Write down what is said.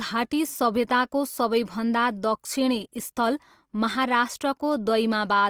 घाटी सभ्यताको सबैभन्दा दक्षिणी स्थल महाराष्ट्रको दइमाबाद